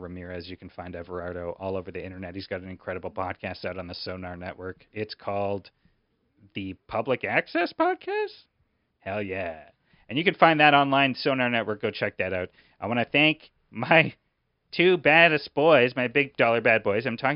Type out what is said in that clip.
Ramirez. You can find Everardo all over the internet. He's got an incredible podcast out on the Sonar Network. It's called the Public Access Podcast. Hell yeah. And you can find that online, Sonar Network. Go check that out. I want to thank my two baddest boys, my big dollar bad boys. I'm talking